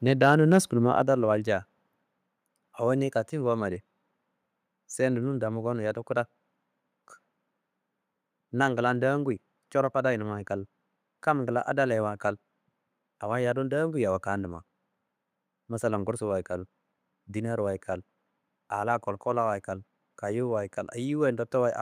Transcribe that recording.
ni danum naskinumma adalro walca awo niyi katin gomadi sen do nunum damu gonum yadum kudak na gilan danguyim coro fadayenwa kal kam ngila adalewa kal awa yadu danguyi. Masalan gursuwa kal, dinarwa kal, a la kulko la wa kal, kayowuwayi kal eyiyiwa nduttowayi